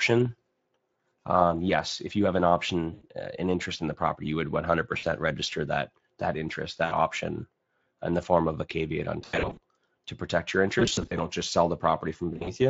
option. Um, yes, if you have an option, uh, an interest in the property, you would 100% register that that interest, that option, in the form of a caveat on title to protect your interest, so they don't just sell the property from beneath you.